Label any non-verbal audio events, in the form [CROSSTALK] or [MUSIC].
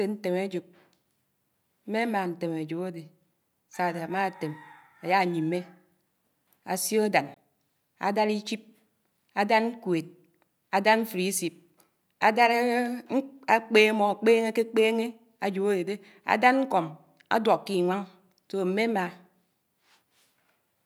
ntèm ájob. Mméma ntém àjòb àdé, sà àdè ámátèm àyá ànyimmé ásió ádán àdád ichip, ádád ñkwéd, ádad mfòd isip ádád [UNINTELLIGIBLE] ákpé ámmọ̀ ãkpéñéké kpéñé ájob ádédé, ádád ñkọ́m ádùọ́k ké iñwáñ, mmémá.